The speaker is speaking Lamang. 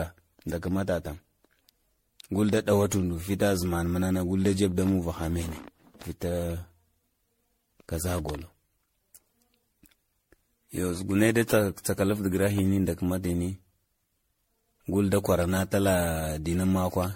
nda kamatatan gul nda kasa gra gal nda ɗawa tuudu, vita zman mna na gul nda jeba uvaha mene or gaza gothe e zugune yo zuguna nda tsaka luvta greni nda kmatini gul na kwarata la dinin magwa